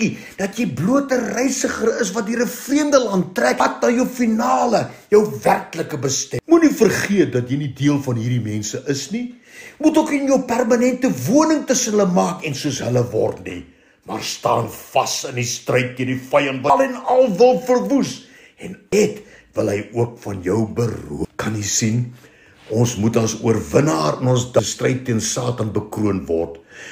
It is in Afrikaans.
dat jy bloot 'n reisiger is wat hier 'n vreemde land trek pad na jou finale, jou werklike bestemming. Moenie vergeet dat jy nie deel van hierdie mense is nie. Moet ook in jou permanente woning tussen hulle maak en soos hulle word nie. Maar staan vas in die stryd teen die vyand wat en al wil verwoes en het wil hy ook van jou beroof. Kan jy sien? Ons moet as oorwinnaar in ons stryd teen Satan bekroon word,